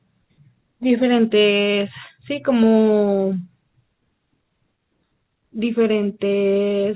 diferentes, sí, como diferentes